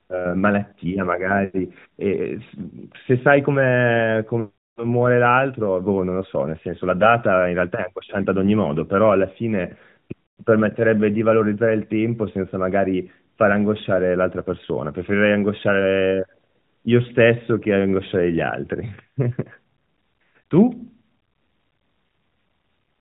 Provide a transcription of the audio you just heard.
eh, malattia magari. E s- se sai come, come muore l'altro, boh, non lo so, nel senso la data in realtà è angosciante ad ogni modo, però alla fine permetterebbe di valorizzare il tempo senza magari far angosciare l'altra persona. Preferirei angosciare io stesso che angosciare gli altri. Tu?